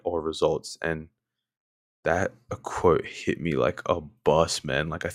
or results and that a quote hit me like a bus man like i